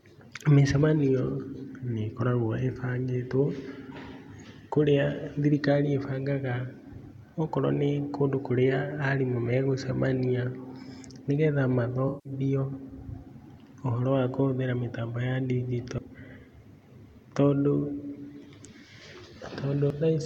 Mĩcemanio nĩ ĩkoragwo ĩbangĩtwo, kũrĩa thirikari ĩbangaga okorwo nĩ kũndũ kũrĩa arimũ megũcemania, nĩgetha mathomithio ũhoro wa kũhũthĩra mĩtambo ya ndinjito, tondũ tondũ thaici